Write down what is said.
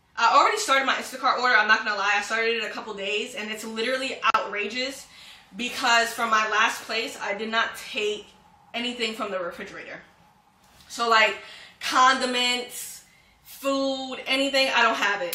I already started my Instacart order, I'm not gonna lie. I started it a couple days and it's literally outrageous because from my last place, I did not take anything from the refrigerator. So like condiments, food, anything, I don't have it.